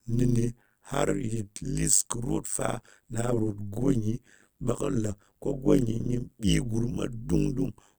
nene har yep lis kɨ rot fa ɗa rot ga nyin ɓa kɨ la ko gonyi ghi gurum wa dung dung